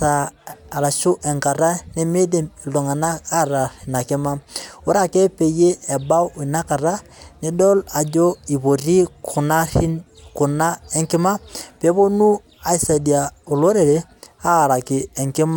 enkata nemeidim iltunganak ataar ina kima ,ore eke peyie ebau inakata nidol peyie eipoti Kuna arin enkima pee eponu aisaidia olorere aaraki enkima